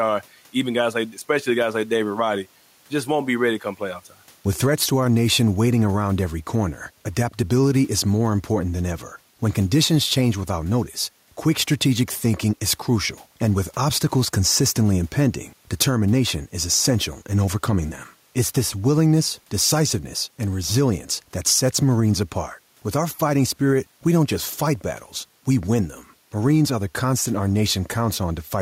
even guys like, especially guys like David Roddy, just won't be ready come playoff time. With threats to our nation waiting around every corner, adaptability is more important than ever. When conditions change without notice, quick strategic thinking is crucial. And with obstacles consistently impending, determination is essential in overcoming them. It's this willingness, decisiveness, and resilience that sets Marines apart. With our fighting spirit, we don't just fight battles, we win them. Marines are the constant our nation counts on to fight